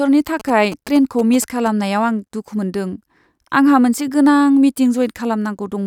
थाखाय ट्रेनखौ मिस खालामनायाव आं दुखु मोनदों, आंहा मोनसे गोनां मिटिं जयेन खालामनांगौ